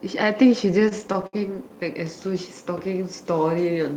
I think she just talking like as though she's just talking story on